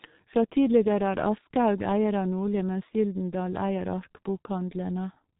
Fra tidligere er Aschehoug eier av Norli, mens Gyldendal eier Ark-bokhandlene.